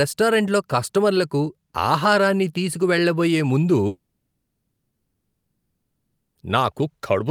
రెస్టారెంట్లో కస్టమర్లకు ఆహారాన్నితీసుకు వెళ్లబోయే ముందు నాకు కడుపులో